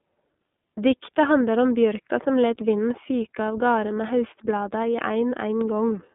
Diktet handlar om bjørka som let vinden fyka avgarde med haustblada i ein eingong.